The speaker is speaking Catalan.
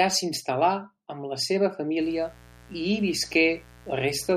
s'instal·là amb la seva família i hi visqué la resta